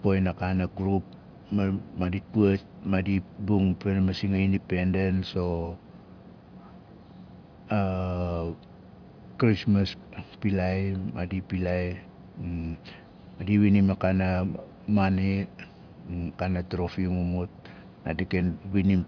poxin a kaana grup ma maadim puwat maam maadi bung pana masing a mdipendans a- a- a- a krismas pilaai ang maadi i pilaai ang maadi winim a kaana maani a kaana frofi mimut. Maadi ken winim